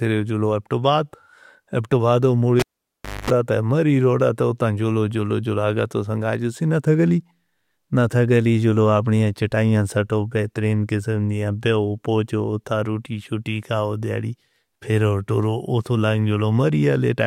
جڑو، اب تو بعد، اب تو بعد او مڑی آتا ہے، مری روڈ آتا ہے، او تنگ جڑو، جڑو جولاگاتو سنگاجو، سی ناتھا گلی، ناتھا گلی جڑو اپنی چٹائیاں سٹو بہترین قسم دیاں، بے او پوجو، تھارو ٹی شٹی کھاؤ دیاری، پھر او ٹورو اتھو لنگ جولو مریا لٹائے،